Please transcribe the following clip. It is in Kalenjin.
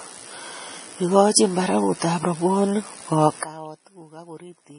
Ikojin barakutab robwonik koutiku akoriib